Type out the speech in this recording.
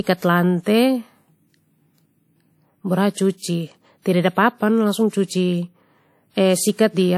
sikat lante, baru ha cuci, tidada papan langsung cuci, eh sikat di